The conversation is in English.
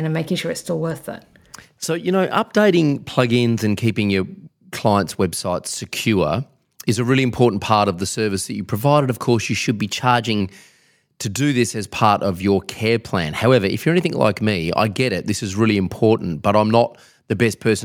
and making sure it's still worth it. So, you know, updating plugins and keeping your clients' websites secure is a really important part of the service that you provided. Of course, you should be charging to do this as part of your care plan. However, if you're anything like me, I get it. This is really important, but I'm not the best person